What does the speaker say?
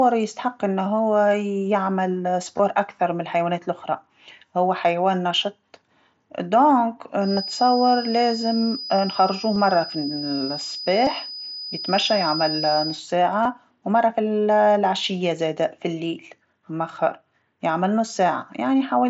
يستحق أنو هو يعمل رياضة أكثر من الحيوانات لخرا، هو حيوان نشط اذن نتصور لازم نخرجوه مره في الصباح يتمشى يعمل نص ساعه ومره فال- العشيه زاده، فالليل، مع اللخر، يعمل نص ساعه يعني حوالي